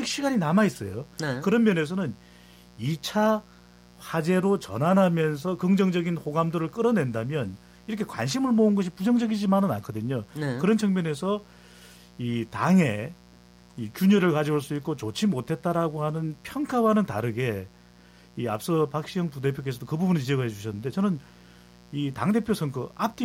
시간이 남아 있어요. 네. 그런 면에서는 2차 화제로 전환하면서 긍정적인 호감도를 끌어낸다면 이렇게 관심을 모은 것이 부정적이지만은 않거든요. 네. 그런 측면에서 이 당에 이 균열을 가져올 수 있고 좋지 못했다라고 하는 평가와는 다르게 이 앞서 박시영 부대표께서도 그 부분을 지적해 주셨는데 저는 이 당대표 선거 그 앞뒤